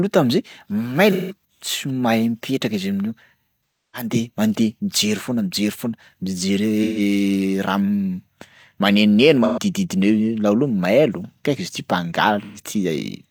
io tam'zay mailo tsy mahay mipetraka izy amin'io mandeha mandeha mijery foana mijery foana mijery raha m- manenoneno manodidididina eo, laolo io mailo kaiky izy ity mpangalatra izy ty